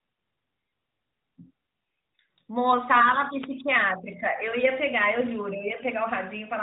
Moça, a ala psiquiátrica, eu ia pegar, eu juro, eu ia pegar o radinho e falar: